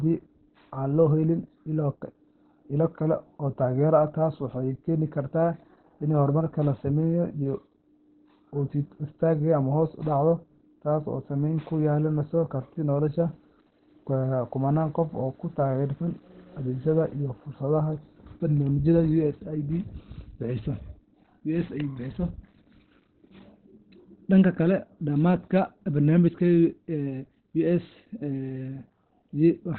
haddii aan loo helin ilo kale oo taageero ah. Taas waxay keeni kartaa in horumarkii la sameeyay uu istaago ama hoos u dhaco, taas oo saamayn ku yeelan karta nolosha kumanaan qof oo ku tiirsanaa adeegyadaas iyo fursadaha barnaamijyada USAID bixiyaan. Dhanka kale, dhamaadka barnaamijyada USAID